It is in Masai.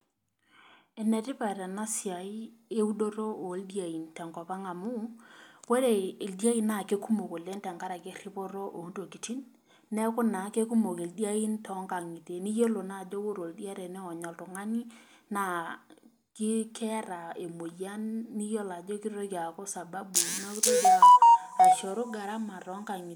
Ene tipat ena siai eudoto oldiain te nkop ang' amu ore ildiain naa kumok oleng' tenkaraki eripoto o ntokitin, neeku naa kekumok ildiain too nkang'itie. Niyolo naa ajo kore oldia teneony oltung'ani naa ki keeta emoyian niyolo ajo kitoki aaku sababu neeku itoki aishoru gharama to o nkang'itie